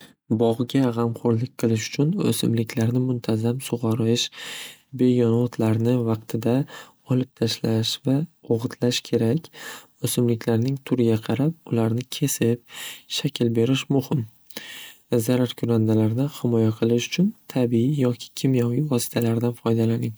Bog'ga g'amxo'rlik qilish uchun o'simliklarni muntazam sug'orish, begona o'tlarni vaqtida olib tashlash va o'g'itlash kerak. O'simliklarning turiga qarab ularni kesib shakl berish muhim va zararkurandalardan himoya qilish uchun tabiiy yoki kimyoviy vositalardan foydalaning.